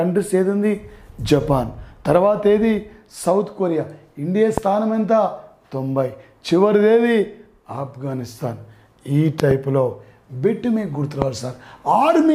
countries ఏది ఉంది Japan తర్వాత ఏది సౌత్ కొరియా ఇండియా స్థానం ఎంత తొంభై చివరిదేది ఆఫ్ఘనిస్తాన్ ఈ టైపులో బిట్ మీకు గుర్తురావాలి సార్ ఆర్మీ